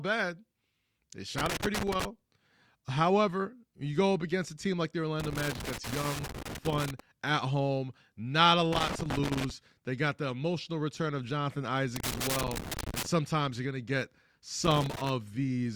bad, they shot it pretty well. However, you go up against a team like the Orlando Magic that's young, fun at home. Not a lot to lose. They got the emotional return of Jonathan Isaac as well. And sometimes you're going to get some of these